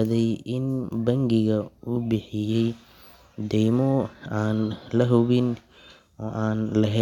ogaaday in bangiga uu bixiyay deymo aan la hubin oo aan lahayn